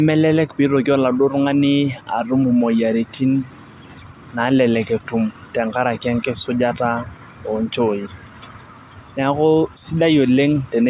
nemelelek pee itoki oladuoo tungani atum imoyiaritin naalelek etum tenkaraki tenkisujata oo nchooi. neeku sidai Oleng